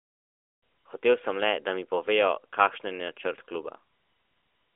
Hotel sem le, da mi povejo, kakšen je načrt kluba.